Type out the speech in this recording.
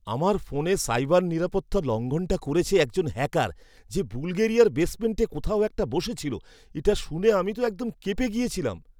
আমার ফোনে সাইবার নিরাপত্তা লঙ্ঘনটা করেছে একজন হ্যাকার যে বুলগেরিয়ার বেসমেন্টে কোথাও একটা বসে ছিল, এটা শুনে আমি তো একদম কেঁপে গিয়েছিলাম।